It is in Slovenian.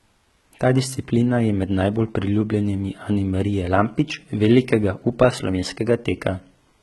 Ta disciplina je med najbolj priljubljenimi Anamarije Lampič, velikega upa slovenskega teka.